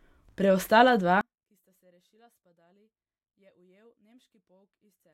Preostala dva, ki sta se rešila s padali, je ujel nemški polk iz